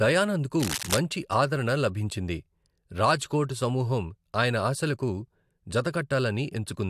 దయానంద్కు మంచి ఆదరణ లభించింది, రాజ్ కోట్ సమూహం ఆయన ఆశలకు జతకట్టాలని ఎంచుకుంది.